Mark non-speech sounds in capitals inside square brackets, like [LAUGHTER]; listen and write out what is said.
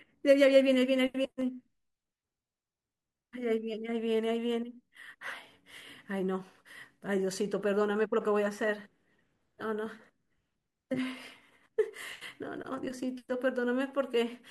Ya, ya, ya viene, ahí viene, ahí viene. Ay, ahí viene, ahí viene, ahí viene. Ay, ay, no. Ay, Diosito, perdóname por lo que voy a hacer. No, no. [SIGHS] No, no, Diosito, perdóname porque